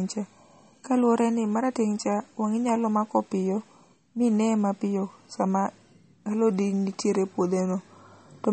cha. Kaluwore ni marateng' cha wang'i nyalo mako piyo mine mapiyo sama alodi nitiere e puodho no. To